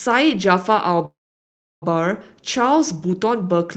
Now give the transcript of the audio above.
Syed Jaafar Albar Charles Burton Buckley